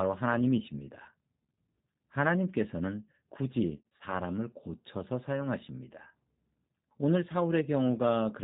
바로 하나님이십니다. 하나님께서는 굳이 사람을 고쳐서 사용하십니다. 오늘 사울의 경우가